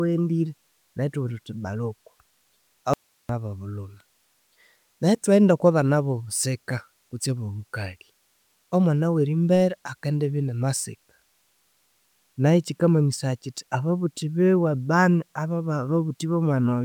oyuwaghendire, neru ithwabugha thuthi baluku. Abu bobulhume. Nethwaghenda okobana bobusika kwetsi abobukalhi. Omwana werimbere, akindibya inimasika nayu ikyikamanyisaya kyithi ababuthi biwe bani ababababuthi bomwana